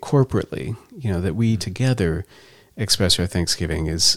corporately, you know, that we mm-hmm. together express our thanksgiving is